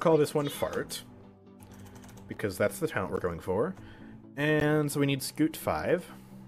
call this one Fart. Because that's the talent we're going for. And so we need Scoot 5.